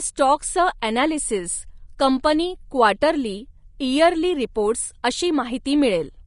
स्टॉक्सचं analysis, company quarterly, yearly reports अशी माहिती मिळेल.